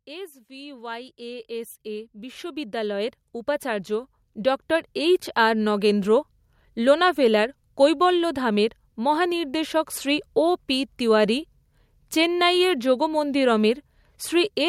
SVYASA বিশ্ববিদ্যালয়ের উপাচার্য doctor H R Nagendra, লোনাভেলার কৈবল্যধামের মহানির্দেশক শ্রী ও পি তিওয়ারি, চেন্নাইয়ের যোগমন্দিরমের শ্রী